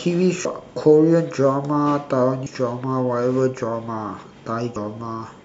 T_V ah korean drama taiwanese drama whatever drama ah thai drama